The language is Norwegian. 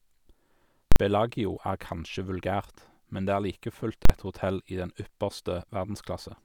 Bellagio er kanskje vulgært, men det er like fullt et hotell i den ypperste verdensklasse.